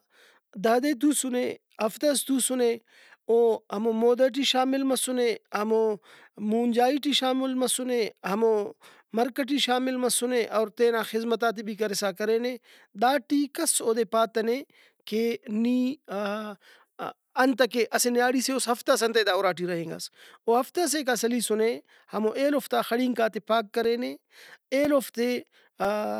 دہ دے تُوسنے ہفتہ ئس تُوسنے او ہمو مودہ ٹی شامل مسُنے ہمو مونجائی ٹی شامل مسُنے ہمو مرک ئٹی شامل مسنے اور تینا خذمتاتے بھی کرسا کرینے داٹی کس اودے پاتنے کہ نی انتکہ اسہ نیاڑی سے اُس ہفتہ ئس انتئے دا اُراٹی رہینگسہ او ہفتہ سے کا سلیسُنے ہمو ایلوفتا خڑینکاتے پاک کرینے ایلوفتے